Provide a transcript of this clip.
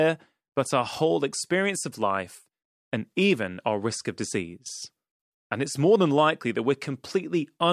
but our whole experience of life and even our risk of disease. And it's more than likely that we're completely